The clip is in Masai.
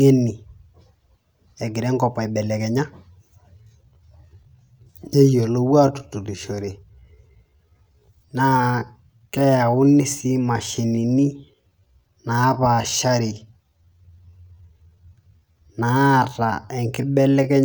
ng'eni egira enkop aibelekenya, neyiolou aturushore naa keyauni sii mashinini naapashari, naata enkibelekenyata